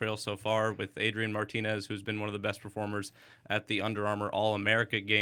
trail so far with Adrian Martinez, who's been one of the best performers at the Under Armour All America